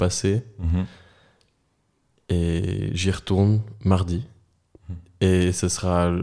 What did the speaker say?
passé. Mhm. Et j'y retourne mardi. Mhm. Et ce sera